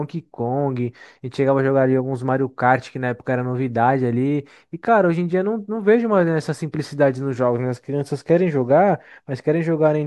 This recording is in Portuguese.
Donkey Kong. A gente chegava a jogar ali alguns Mario Kart, que na época era novidade ali. E, cara, hoje em dia eu não, não vejo mais né, essa simplicidade nos jogos, né? As crianças querem jogar. Mas querem jogar em